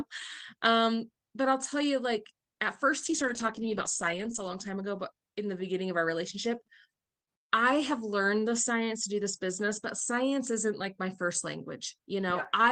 Um, but I'll tell you, like, at first he started talking to me about science a long time ago, but in the beginning of our relationship, I have learned the science to do this business, but science isn't like my first language. You know, yeah. I